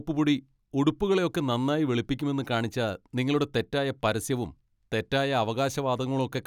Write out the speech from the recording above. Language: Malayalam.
സോപ്പുപൊടി ഉടുപ്പുകളൊക്കെ നന്നായി വെളുപ്പിക്കുമെന്ന് കാണിച്ച നിങ്ങളുടെ തെറ്റായ പരസ്യവും തെറ്റായ അവകാശവാദങ്ങളൊക്കെ